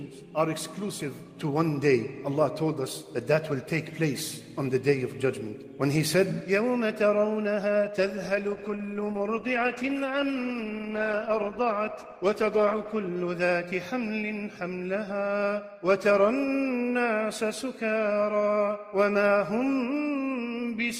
are exclusive to one day. Allah told us that that will take place on the day of judgment. When He said, يَوْمَ تَرَوْنَهَا تَذْهَلُ كُلُّ مُرْضِعَةٍ عَمَّا أَرْضَعَتْ وَتَضَعُ كُلُّ ذَاتِ حَمْلٍ حَمْلَهَا وَتَرَى النَّاسَ سُكَارًا وَمَا هُمْ